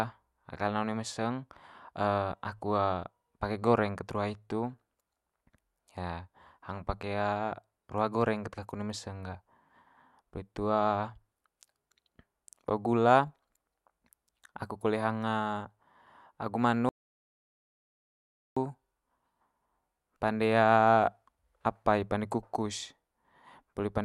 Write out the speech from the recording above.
one meseng aku pake goreng kat ruha hitu hang pake ruha goreng kat kaku one meseng gah. Poli hitu bao gula aku kole hang agu manuk, laku pande apa i pande kukus, poli pande